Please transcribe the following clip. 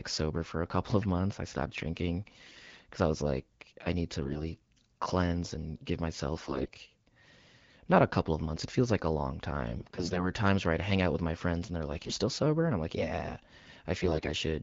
like sober for a couple of months. I stopped drinking because I was like, I need to really cleanse and give myself like not a couple of months. It feels like a long time because there were times where I'd hang out with my friends and they're like, "You're still sober," and I'm like, "Yeah, I feel like I should